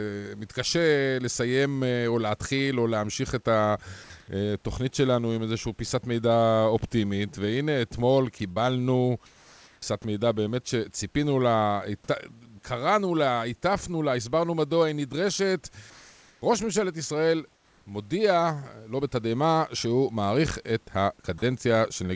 מתקשה לס... לסיים אה, או להתחיל או להמשיך את התוכנית אה, שלנו עם איזושהי פיסת מידע אופטימית, והנה אתמול קיבלנו... פיסת מידע באמת שציפינו לה, קראנו לה, הטפנו לה, הסברנו מדוע היא נדרשת. ראש ממשלת ישראל מודיע, לא בתדהמה, שהוא מעריך את הקדנציה של